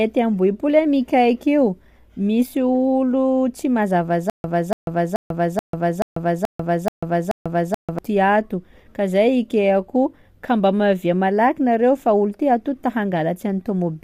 aty Ambohipo lay mikaiky io, misy olo tsy mazavazava ty ato ka zay ikehako io ka mba miavia malaky nareo fa olo ty ato ta hangalatsy an'ity tômôbily